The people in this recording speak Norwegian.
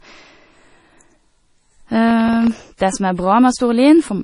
Det som er bra med Storlien, fom